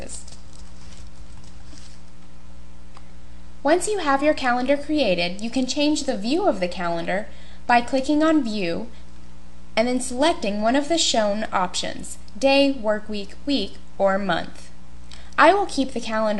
Once you have your calendar created, you can change the view of the calendar by clicking on View and then selecting one of the shown options, day, work week, week, or month. I will keep the calendar